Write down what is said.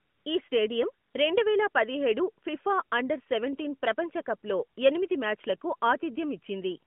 ఈ స్టేడియం రెండువేల పదిహేడు ఫిఫా అండర్ సెవెంటీన్ ప్రపంచ కప్లో ఎనిమిది మ్యాచ్లకు ఆతిథ్యం ఇచ్చింది.